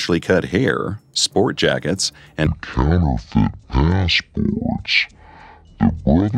cut hair, sport jackets, and counterfeit passports, the brothers